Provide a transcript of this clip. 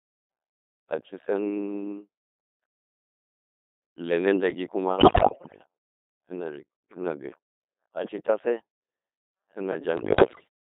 a chi sən lənən nda gi kuma ahodə tɨna gə achi tasə hɨna janggə